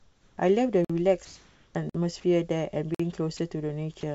I love the relaxed atmosphere there and being closer to the nature